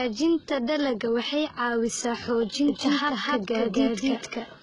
Hagaajinta dalagga waxay caawisaa xoojinta hababka gaadiidka.